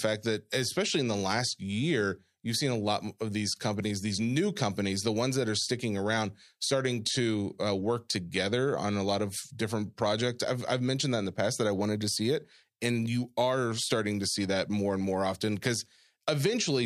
fact that, especially in the last year, you've seen a lot of these companies, these new companies, the ones that are sticking around, starting to uh, work together on a lot of different projects. I've, I've mentioned that in the past that I wanted to see it. And you are starting to see that more and more often because eventually